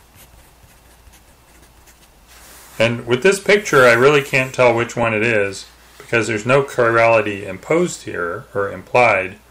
And with this picture, I really can't tell which one it is because there's no chirality imposed here or implied.